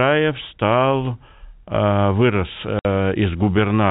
Ишаев стал, э, вырос э, из в